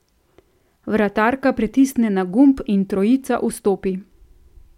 Vratarka pritisne na gumb in trojica vstopi.